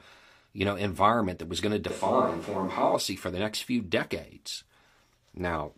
you know, environment that was going to define foreign policy for the next few decades. Now,